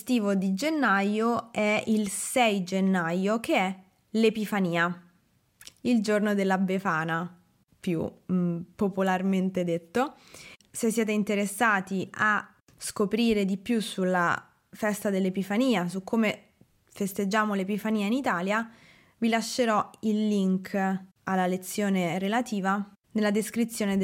festivo di gennaio è il 6 gennaio, che è l'Epifania, il giorno della Befana, più mh, mm, popolarmente detto. Se siete interessati a scoprire di più sulla festa dell'Epifania, su come festeggiamo l'Epifania in Italia, vi lascerò il link alla lezione relativa nella descrizione